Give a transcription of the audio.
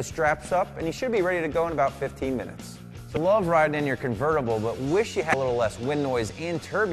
straps up and you should be ready to go in about 15 minutes. So love riding in your convertible but wish you had little less wind noise and turbulence